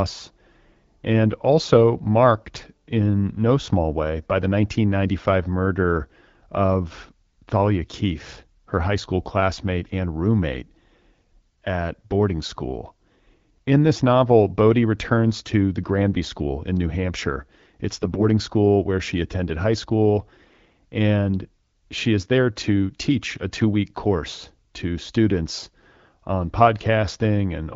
loss, and also marked in no small way by the 1995 murder of Thalia Keith, her high school classmate and roommate at boarding school. In this novel, Bodie returns to the Granby School in New Hampshire. It's the boarding school where she attended high school, and she is there to teach a two week course to students on podcasting and